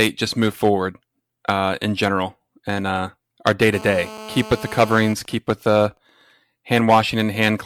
just move forward uh, in general and uh, our day to day? Keep with the coverings, keep with the hand washing and hand